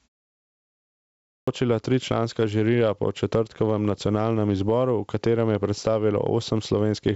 odločila tričlanska žirija po četrtkovem nacionalnem izboru, v katerem se je predstavilo osem slovenskih